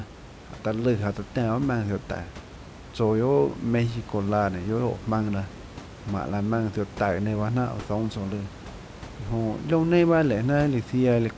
jáhå taã lùã jaå taã tiánã guiohà maùnã ziohå taùå tsouå guiohà méxico laã nénå guiohà óå jmaønã laã mánhå laã maùnã ziohå taùå nenã pahâ jnánhà zoúnâ tsouã lùã iã jonã liónã nenâ pahâ lenhê jnanà ziaã líã